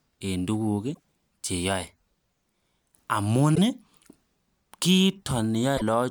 eng tukuk cheyai amun